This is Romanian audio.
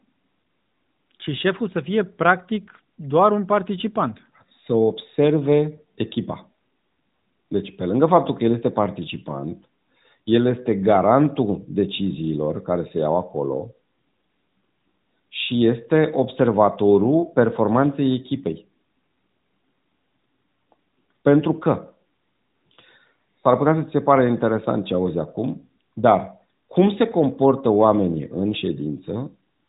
Și șeful să fie practic doar un participant. Să observe echipa. Deci, pe lângă faptul că el este participant, el este garantul deciziilor care se iau acolo și este observatorul performanței echipei. Pentru că s-ar putea să-ți se pare interesant ce auzi acum, dar cum se comportă oamenii în ședință